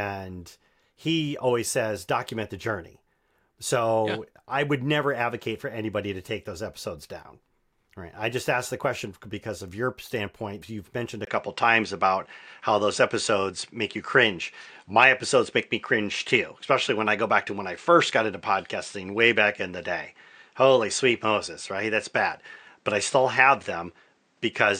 and he always says document the journey so yeah. i would never advocate for anybody to take those episodes down Right. I just asked the question because of your standpoint. You've mentioned a couple times about how those episodes make you cringe. My episodes make me cringe too, especially when I go back to when I first got into podcasting way back in the day. Holy sweet Moses, right? That's bad. But I still have them because